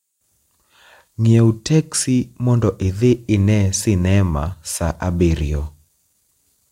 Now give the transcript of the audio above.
ng'iewo teksi mondo idhi ine sinema saa abiriyo